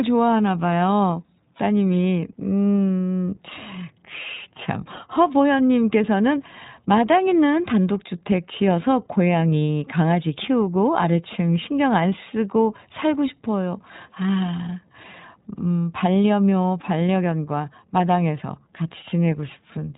좋아하나 봐요. 따님이, 음, 그 참. 허보현님께서는 마당 있는 단독주택 지어서 고양이, 강아지 키우고 아래층 신경 안 쓰고 살고 싶어요. 아, 음, 반려묘, 반려견과 마당에서 같이 지내고 싶은,